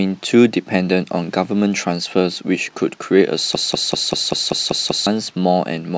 too dependent on government transfers which would create a soft demands more and